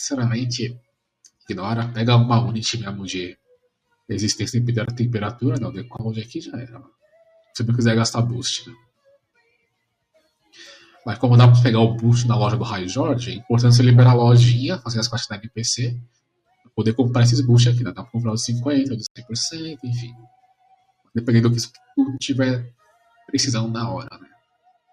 sinceramente Ignora. Pega uma unit mesmo de resistência e temperatura, temperatura, né? O decode aqui já era, mano. Se não quiser gastar boost, né? Mas como dá pra pegar o boost na loja do Raio Jorge, é importante você liberar a lojinha, fazer as quartas da NPC, pra poder comprar esses boosts aqui, né? Dá pra comprar os 50, os 100%, enfim. Dependendo do que tu tiver precisando na hora, né?